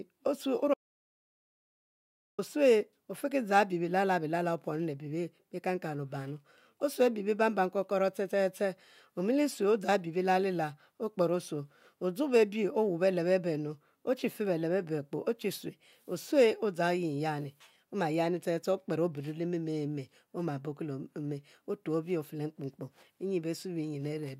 oruompi osue ofi ki dzang abi bilala bilala opuom le bi bi kan kan obano osue abi bi ban kokoro ste ste ste, omilisue, odzang abi bilalila okper osuo, odzube bi owor beleb abe nu ochi fe beleb abe bekpo ochi sue, osue odzang oyiyamu, ama yami ste ste ste, okper obedu le e'me-me-m, oma burki le-ome otuo e'bi ofe le mkpunkpung nyi besue binyin a're